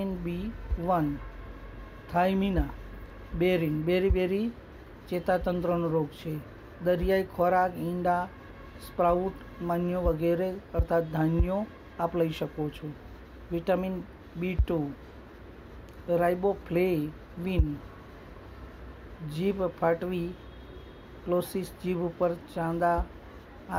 બી one થાઇમિના બેરિન બેરી બેરી ચેતાતંત્રનો રોગ છે દરિયાઈ ખોરાક ઈંડા સ્પ્રાઉટ માન્યો વગેરે અર્થાત ધાન્યો આપ લઈ શકો છો વિટામિન બી ટુ રાઇબોફ્લેવિન જીભ ફાટવી ક્લોસિસ જીભ ઉપર ચાંદા